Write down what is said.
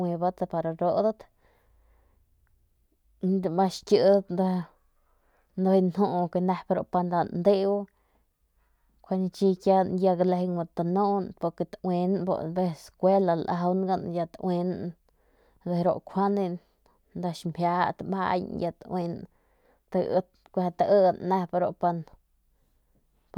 lauibat pa rudat ru mas xikidat y bijiy kua talejen tanun bu skuela lajaungan ya tauen de ru nkjuande nda ximjia tamañ y tauen y tain nep pa ru pa